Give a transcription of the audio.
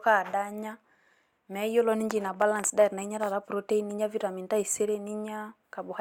kaa daa anya. Mmeyiolo ninche ina balanced diet naa inyia proteins taata, ninyia vitamins taisere ninyia